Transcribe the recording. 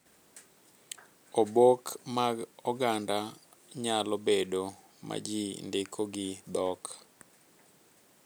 Oboke mag oganda nyalo bedo ma ji ndiko gi dhok.